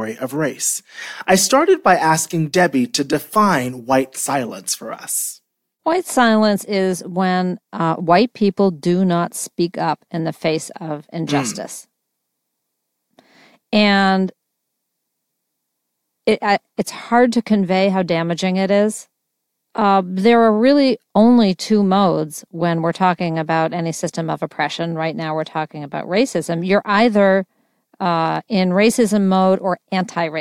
of Race. I started by asking Debbie to define white silence for us. White silence is when uh, white people do not speak up in the face of hmm. injustice. Mm. And it, it's hard to convey how damaging it is. Uh, there are really only two modes when we're talking about any system of oppression. Right now, we're talking about racism. You're either uh, in racism mode or anti